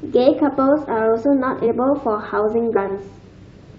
gay couples are also not eligible for housing grants